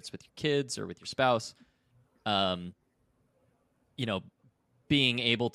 it's with your kids or with your spouse, um, you know, being able